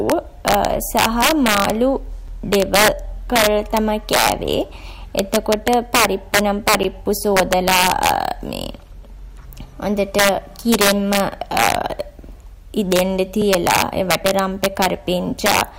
සහ මාළු ඩෙවල් කරලා තමයි කෑවේ. එතකොට පරිප්පු නම් පරිප්පු සෝදලා හොඳට කිරෙන්ම ඉදෙන්ඩ තියලා, ඒවාට රම්පෙ, කරපිංචා,